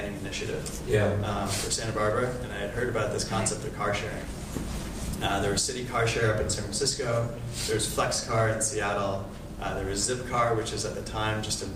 initiative yeah. um, for Santa Barbara, and I had heard about this concept of car sharing. Uh, there was City CarShare up in San Francisco. There was Flexcar in Seattle. Uh, there was Zipcar, which is at the time just in